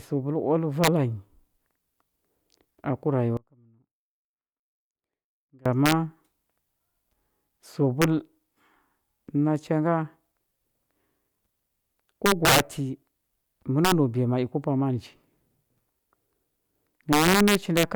sabul oal vala nyi aku rayuwa gama sabul nacha nga kwa gwa atə məno nau biya ma i ku pama nji ma məna chinda